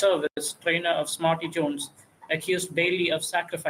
Servis, trainer of Smarty Jones, accused Bailey of "sacrificing"